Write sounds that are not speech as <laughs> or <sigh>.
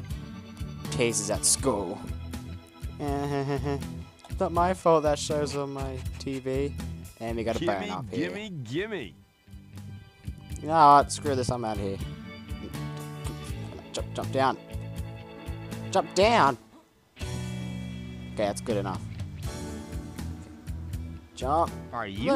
teasers at school. <laughs> It's not my fault that shows on my TV. And we got a gimme, burn up here. Gimme, gimme. give Nah, no, screw this, I'm out of here. Jump, jump down. Jump down! Okay, that's good enough. Jump. Are you